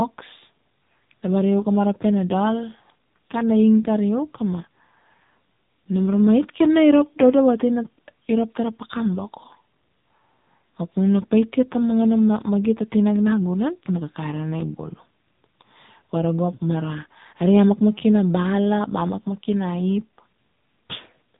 amox, tabariuka mara panadol kana ingtar u ka ma, nam ra mait kir na irop dodovot tina irop tara pakam boko, ma pa una paitia ta mana magit ati nagnagunan pi una kairana